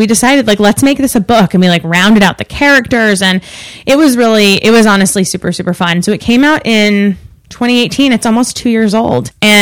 we decided like let's make this a book and we like rounded out the characters and it was really it was honestly super super fun. So it came out in 2018. It's almost 2 years old.